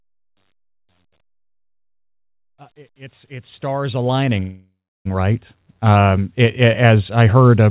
in that context? Uh, it, it's it's stars aligning, right? Um, it, it, as I heard um,